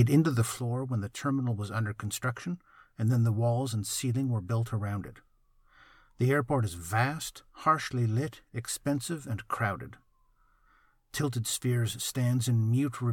into the floor when the terminal was under construction, and then the walls and ceiling were built around it. The airport is vast, harshly lit, expensive, and crowded. Tilted Spheres stands in mute